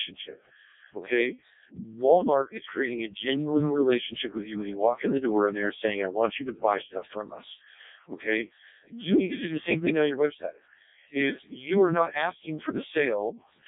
relationship. Okay. Walmart is creating a genuine relationship with you when you walk in the door and they are saying, I want you to buy stuff from us. Okay. You need to do the same thing on your website if you are not asking for the sale